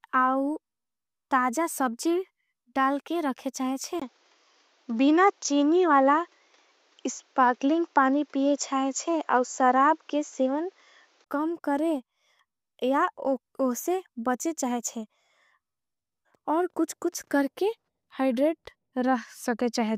और ताजा सबजीर डाल के रखे। चाहे चाहे चाहे बिना चेनी वाला स्पाकलिंग पानी पिये चाहे चाहे। और सराब के सेवन कम करे या उसे बचे चाहे चाहे चाहे। और कुछ कुछ करके हाइड्रेट रख सके चाहे